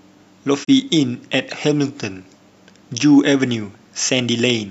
Lofi Inn at Hamilton Joo Avenue Sandy Lane